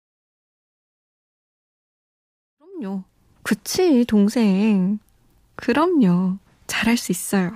라고. 그럼요. 그치, 동생. 그럼요. 잘할 수 있어요.